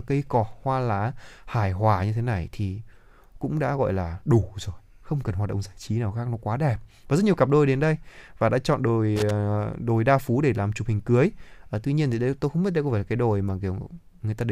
cây cỏ hoa lá hài hòa như thế này thì cũng đã gọi là đủ rồi không cần hoạt động giải trí nào khác nó quá đẹp và rất nhiều cặp đôi đến đây và đã chọn đồi ờ, đồi đa phú để làm chụp hình cưới à, tuy nhiên thì đây tôi không biết đây có phải là cái đồi mà kiểu người ta